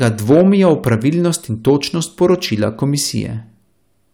dvomijo v pravilnost in točnost poročila komisije.